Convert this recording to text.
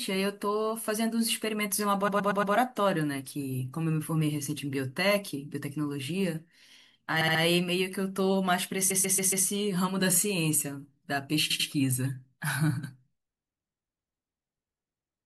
aí eu tô fazendo uns experimentos em laboratório, né? Que, como eu me formei recente em biotech, biotecnologia, aí meio que eu tô mais pra esse ramo da ciência, da pesquisa.